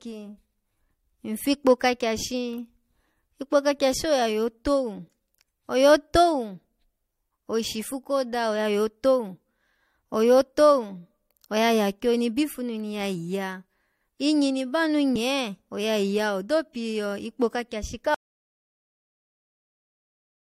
nfikpo kakyashi, ikpo kakyashi oya yo towu oyo towu, oshifu koda oya yo towu oyo towu oya yakwo ni bifu ni ya yi ya, inyi ni banu nye oya yi ya odo pyikpo kakyeshi ka nasara,